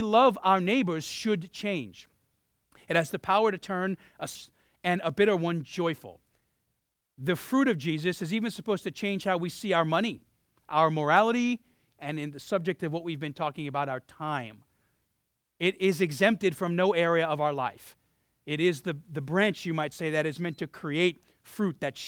love our neighbors should change. It has the power to turn a and a bitter one joyful. The fruit of Jesus is even supposed to change how we see our money, our morality, and in the subject of what we've been talking about, our time. It is exempted from no area of our life. It is the, the branch, you might say, that is meant to create fruit that